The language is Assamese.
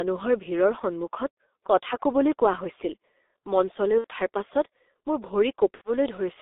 মানুহৰ ভিৰৰ সন্মুখত কথা ক'বলৈ কোৱা হৈছিল। মঞ্চলৈ উঠাৰ পাছত মোৰ ভৰি কঁপিবলৈ ধৰিছিল